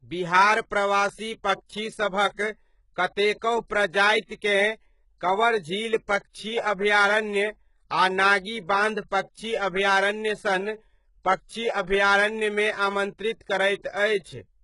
बिहार प्रवासी पक्षीसभक कतेकहु प्रजातिकेँ कँवर झील पक्षी अभयारण्य आ नागी बान्ध पक्षी अभयारण्य सन पक्षी अभयारण्यमे आमन्त्रित करैत अछि।